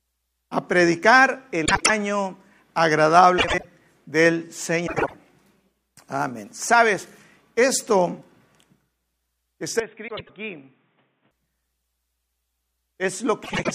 a predicar el año agradable del Señor. Amén. Sabes, esto está escrito aquí es lo que